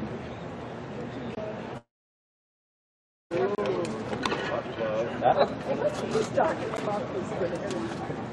He's talking about